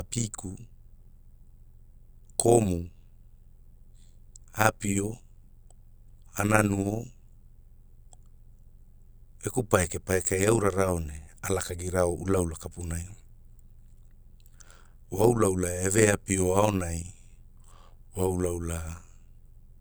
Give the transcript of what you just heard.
piku, komu, a apio, a nanuo, geku paikepaike a uraurao ne a lakagirao ulaula kapunai. Wa ulaula e ve apio aonai, wa ulaula,